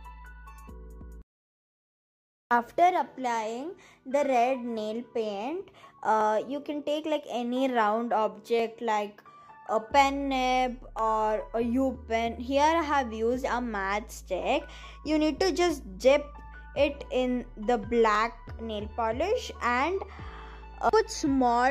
after applying the red nail paint uh, you can take like any round object like a pen nib or a u pen here i have used a matte stick you need to just dip it in the black nail polish and put small